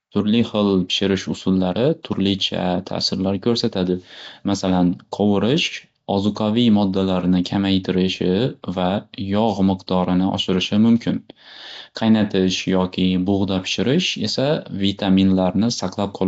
Turli xil pishirish usullari turlicha ta'sirlar ko'rsatadi. Masalan, qovurish ozuqaviy moddalarni kamaytirishi va yog' miqdorini oshirishi mumkin. Qaynatish yoki bug'da pishirish esa vitaminlarni saqlab